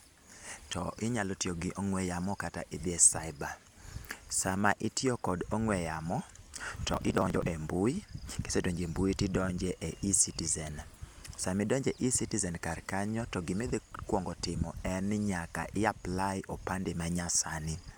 to inyalo tiyo gi ong'we yamo kata idhi e cyber. Sama itiyo kod ong'we yamo, to idonjo e mbui, kisedonjo e mbui to idonjo e Ecitizen. Sama idonjo e Ecitizen kar kanyo to gima idhi kuongo timo en ni nyaka i apply opande ma nyasani.